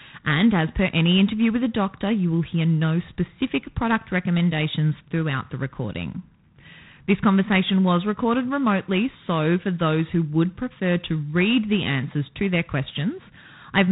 And as per any interview with a doctor, you will hear no specific product recommendations throughout the recording. This conversation was recorded remotely, so for those who would prefer to read the answers to their questions, I've